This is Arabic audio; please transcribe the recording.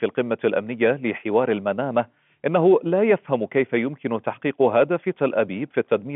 في القمة الأمنية لحوار المنامة إنه لا يفهم كيف يمكن تحقيق هدف تل أبيب في التدمير